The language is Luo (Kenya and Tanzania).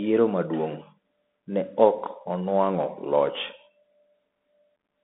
yiero maduong’, ne ok onwang'o loch.